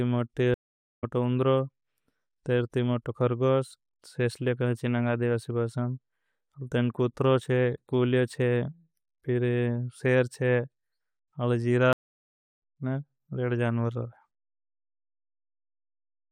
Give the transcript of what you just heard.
कहचीनें। साइस्ले के अद्वासी बहस में सेर छे। वीरे जानवर रहवे।